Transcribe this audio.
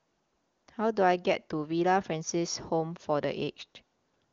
How Do I get to Villa Francis Home For The Aged